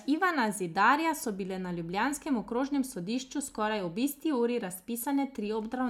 Ivana Zidarja so bile na ljubljanskem okrožnem sodišču skoraj ob isti uri razpisane tri